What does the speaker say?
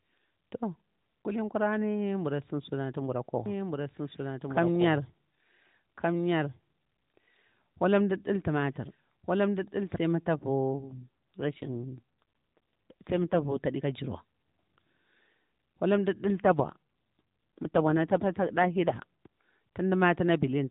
Toh kulinkurani nbura san sunati nburu kwa kamir wala nɗir dal timatir saima ta vu'u rashin, saimah ta vu'u tadikah tirwa, wala ndir ɗal tabwa, mah tabwa nati ɗapal ta ɗah hiɗa tin ɗi mati nah bilin